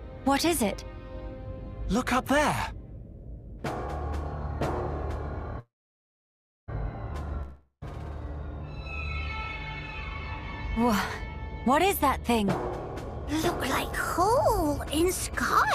What is it? Look up there. What is that thing? look like hole in sky.